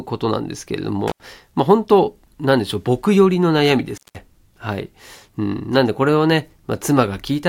うことなんですけれども、まあ、本当なんでしょう僕寄りの悩みでね。はい、うん、なんでこれをね、まあ、妻が聞いた